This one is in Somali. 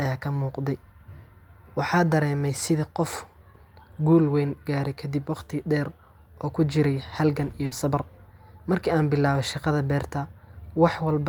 ayaa ka muuqday. Waxaa dareemayaa sidii qof guul weyn gaaray kadib waqti dheer oo uu ku jiray halgan iyo sabir. Markii aan bilaabay shaqada beerta, wax walba